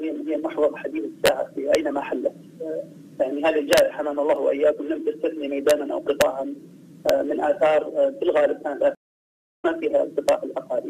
هي محور حديث الساعه في اينما حلت يعني هذه الجائحه امام الله واياكم لم تستثني ميدانا او قطاعا آه، من اثار آه، في الغالب كانت اثار بما فيها القطاع العقاري.